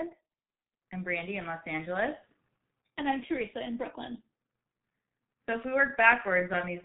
I'm Brandy in Los Angeles. And I'm Teresa in Brooklyn. So, if we work backwards on these